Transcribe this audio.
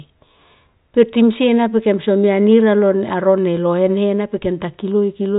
Per timsie. na per kem somia ro lohenhe na pe kem ta